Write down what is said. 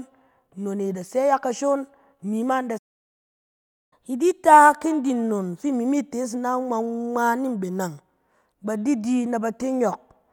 nnon e da sɛ iya kashon, imi ma in da I di ta ki in di nnon fi imi mi tees inan ngma ngma ni mben nang, ba di di, na ba te nyɔk,